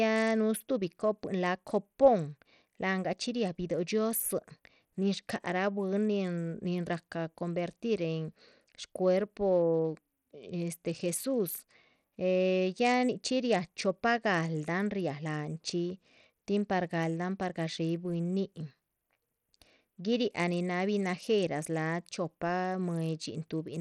ya núhu stuhubi copuihin láha pon, láhan gachxí riáha bidóh dhxiózin. nin shcáha rah bwín nin nin rahca convertir en shcuerpo este jesús, eh ya nichxí riáha chiopa galdáhn riáh lanchxí tin par galdáhan par gadxé bwínin guiriáha nin. náha vinajeras láha chiopa muedxín tuhbinan